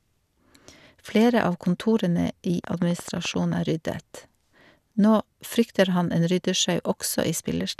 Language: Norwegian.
Flere av kontorene i administrasjonen er ryddet, nå frykter han en ryddesjau også i spillerstallen.